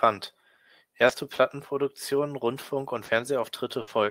"Elefant"; erste Plattenproduktionen, Rundfunk- und Fernsehauftritte folgten.